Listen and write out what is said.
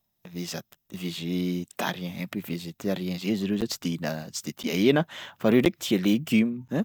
végat- végétarien un peu végétarien zay zareo zany tsy de tia hina- tsy de tia hena fa reo ndraiky tia legioma ein